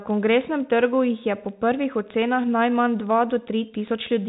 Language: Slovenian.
Kongresnem trgu jih je po prvih ocenah najmanj dva do tri tisoč ljudi.